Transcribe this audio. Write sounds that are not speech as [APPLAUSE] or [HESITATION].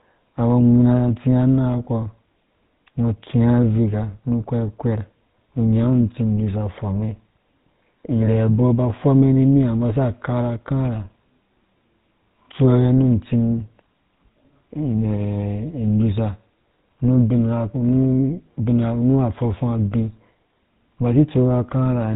aba agwina za atsiá ra anang kɔ, ungo utsuwe avia nu kwɛ kwɛr nu unyangu utseim inuisa utɔme irhee abɔɔ aba afɔmerimiha, sa akara akarha atsorhe ru untsim [HESITATION] inusa nu ubingha [HESITATION] nu afa faa ubi ungo uba si ysukɔ akarha